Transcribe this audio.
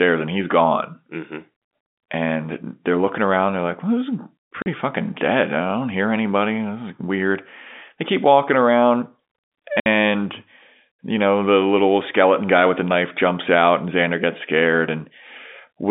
stairs, and he's gone. Mm-hmm and they're looking around. They're like, "Well, there's pretty fucking dead. I don't hear anybody. This is weird. They keep walking around and you know, the little skeleton guy with the knife jumps out and Xander gets scared and